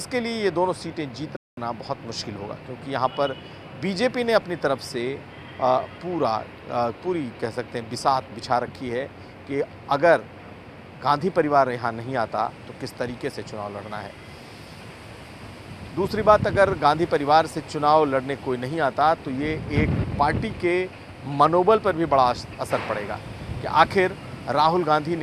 के लिए ये दोनों सीटें जीतना बहुत मुश्किल होगा क्योंकि यहाँ पर बीजेपी ने अपनी तरफ से पूरा पूरी कह सकते हैं बिसात बिछा रखी है कि अगर गांधी परिवार यहाँ नहीं आता तो किस तरीके से चुनाव लड़ना है दूसरी बात अगर गांधी परिवार से चुनाव लड़ने कोई नहीं आता तो ये एक पार्टी के मनोबल पर भी बड़ा असर पड़ेगा कि आखिर राहुल गांधी